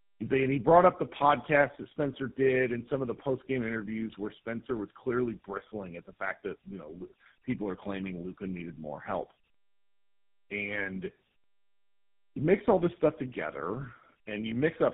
He's like, and he brought up the podcast that Spencer did and some of the post game interviews where Spencer was clearly bristling at the fact that, you know, people are claiming Luka needed more help. And you mix all this stuff together and you mix up